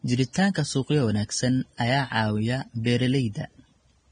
Jiritaanka suuqyo wanaagsan ayaa caawiya beeralayda.